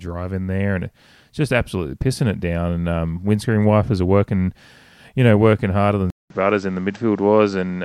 drive in there, and just absolutely pissing it down. And um, windscreen wipers are working you know, working harder than Zak Butters in the midfield was, and